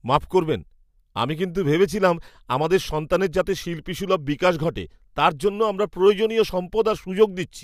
মাফ করবেন, আমি কিন্তু ভেবেছিলাম আমাদের সন্তানের যাতে শিল্পীসুলভ বিকাশ ঘটে তার জন্য আমরা প্রয়োজনীয় সম্পদ আর সুযোগ দিচ্ছি।